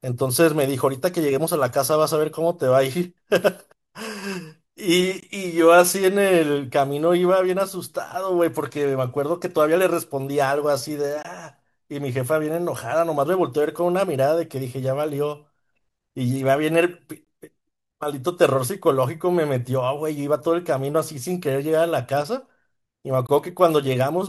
Entonces me dijo, ahorita que lleguemos a la casa vas a ver cómo te va a ir. Y, y yo así en el camino iba bien asustado, güey, porque me acuerdo que todavía le respondí algo así de, ah, y mi jefa bien enojada, nomás me volteó a ver con una mirada de que dije, ya valió. Y iba bien el pi- maldito terror psicológico me metió, güey, yo iba todo el camino así sin querer llegar a la casa. Y me acuerdo que cuando llegamos